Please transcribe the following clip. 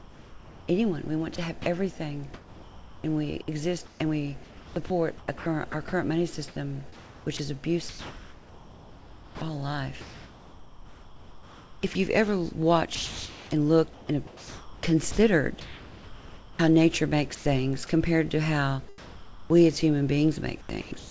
anyone. We want to have everything, and we exist and we support current, our current money system, which is abusive to all life. If you've ever watched and looked and considered how nature makes things compared to how we as human beings make things.